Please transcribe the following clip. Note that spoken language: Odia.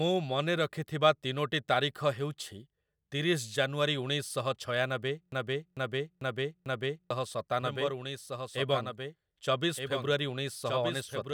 ମୁଁ ମନେ ରଖିଥିବା ତିନୋଟି ତାରିଖ ହେଉଛି ତିରିଶ ଜାନୁଆରୀ ଉଣେଇଶ ଶହ ଛୟାନବେ, ଶହ ସତାନବେ ଏବଂ ଚବିଶ ଫେବୃଆରୀ ଉଣେଇଶ ଶହ ଅନେଶ୍ଵତ ।